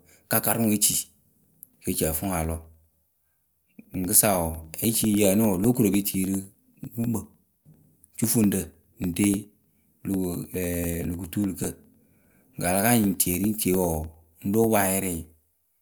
kɨ a karɨ ŋwǝ e ci kɨ e ci ǝ fɨ ŋwǝ a lɔ. Mɨŋkɨsa wɔɔ, e ci ŋ yǝ ǝnɨ wɔɔ, lóo koru e pe tii rǝ gukpǝ, jufuŋrǝ ŋ re lö kɨtuulukǝ. ŋkǝ a la ka nyɩŋ tie ri ŋ tie wɔɔ, ŋ lóo poŋ ayɩrɩ